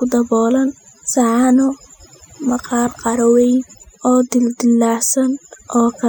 daboolan saxanno maqaar qaro weyn leh oo dildillaacsan oo kala